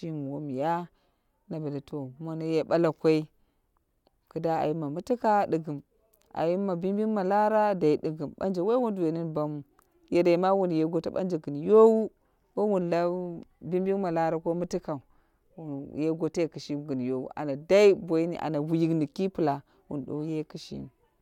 shimi wom ya na bale to mone ye ɓala koi ki da aiyim ma mitika digim aiyim ma bimbing ma lara dai digim ɓanje woi wonduwai nini bamwu yerei ma wun ye gotoi banje gin yowu wowun lau bimbing ma lara ko mitikau weun ye gotoi. Kishimi gin yowu uana dai ana wuyuk ki pila wun duwowu ye kishimi.